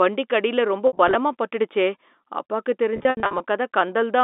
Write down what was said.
வண்டிக்கு அடில ரொம்ப பலமா பட்டுடுச்சே! அப்பாக்குத் தெரிஞ்சா நம்ம கத கந்தல் தான்.